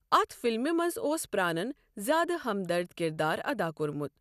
اَتھ فِلمہِ منٛز اوس پرانَن زِیٛادٕ ہمدرد کِردار ادا کوٚرمُت۔